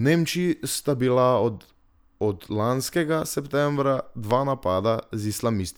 Nemčiji sta bila od od lanskega septembra dva napada z islamističnim